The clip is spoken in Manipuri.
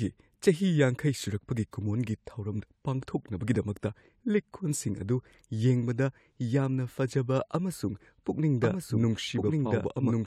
ꯆꯍꯤ ꯵꯰ ꯁꯨꯔꯛꯄꯒꯤ ꯀꯨꯝꯑꯣꯟꯒꯤ ꯊꯧꯔꯝ ꯄꯥꯡꯊꯣꯛꯅꯕꯒꯤꯗꯃꯛꯇ ꯂꯤꯛ-ꯀꯣꯟꯁꯤꯡ ꯑꯗꯨ ꯌꯦꯡꯕꯗ ꯌꯥꯝꯅ ꯐꯖꯕ ꯑꯃꯁꯨꯡ ꯄꯨꯛꯅꯤꯡꯗ ꯅꯨꯡꯁꯤꯕ ꯐꯥꯎꯕ ꯑꯃ